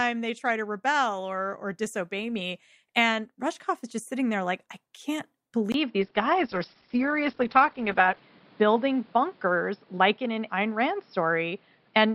they try to rebel or, or disobey me. And Rushkoff is just sitting there like, I can't believe these guys are seriously talking about building bunkers like in an Ayn Rand story and